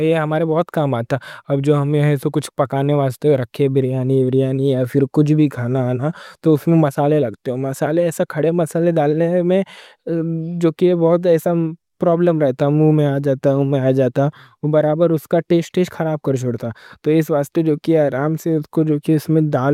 یہ ہمارے بہت کام آتا۔ اب جو ہمیں ایسے کچھ پکانے واسطے رکھے، بریانی بریانی یا پھر کچھ بھی کھانا آنا، تو اس میں مسالے لگتے۔ مسالے ایسا، کھڑے مسالے ڈالنے میں جو کہ بہت پرابلم رہتا، مو میں آ جاتا آ جاتا۔ وہ برابر اس کا ٹیسٹ ٹیسٹ خراب کر چھوڑتا۔ تو اس واسطے آرام سے اس میں ڈال